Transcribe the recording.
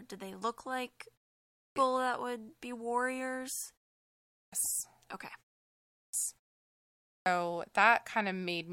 did they look like? people that would be warriors? Yes. Okay. Yes. So that kind of made